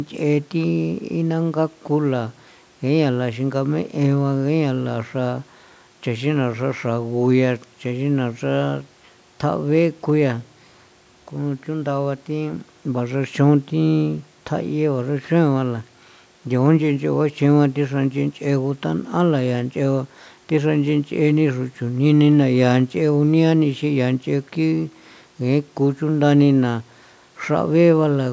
nch'ee thi nanganku la jei yaala xingame'e ba ngianla xra chaxina xra xrago yaa chayina ni xra tao bee ku yaa ku chundaa ba thi baxraxaon thi thjayee ba xraxaon la nchaon nchaon chigua thi xra nch'i nch'ee guutan a la xra nch'ee ni xra chujni ni na yaa nch'ee gunia nixin ya nch'e ngee kon chunda ni na xrangee ba